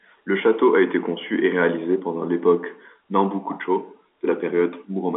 Le château a été conçu et réalisé pendant l'époque Nanboku-chō de la période